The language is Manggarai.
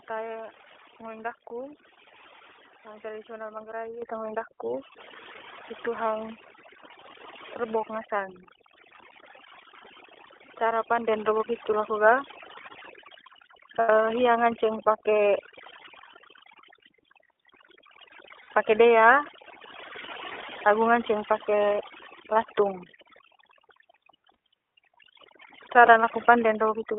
ata ngoeng daku hang tradisional manggarai ata ngoeng daku itu hang rebok ngasangn cara panden rebok hitu laku ga hia ngaceng pake dea'agu ngaceng pake latung caran laku panden rebok hitu